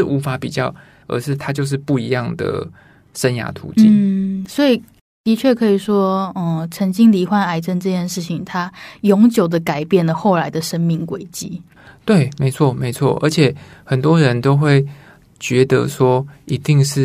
无法比较，而是它就是不一样的生涯途径。嗯，所以的确可以说，嗯，曾经罹患癌症这件事情，它永久的改变了后来的生命轨迹。对，没错，没错，而且很多人都会觉得说一定是